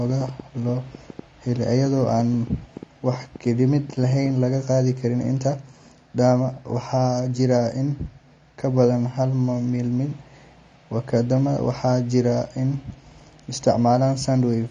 ayaa loo helaa iyadoo aan wax khidmad ah laga qaadin inta badan wadamada. Waxaa jira in ka badan hal milyan oo qof oo isticmaala Sendwave,